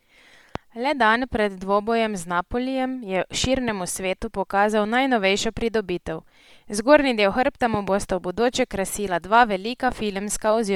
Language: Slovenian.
Le dan pred dvobojem z Napolijem je širnemu svetu pokazal najnovejšo pridobitev, zgornji del hrbta mu bosta v bodoče krasila dva velika filmska